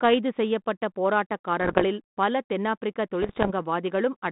கைது செய்யப்பட்ட போராட்டக்காரர்களில் பல தென்னாப்பிரிக்க தொழிற்சங்கவாதிகளும்